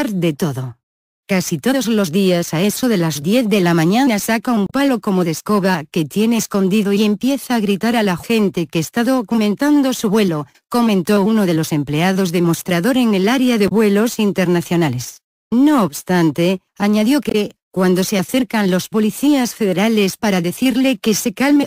de todo. Casi todos los días a eso de las 10 de la mañana saca un palo como de escoba que tiene escondido y empieza a gritar a la gente que está documentando su vuelo, comentó uno de los empleados de mostrador en el área de vuelos internacionales. No obstante, añadió que, cuando se acercan los policías federales para decirle que se calme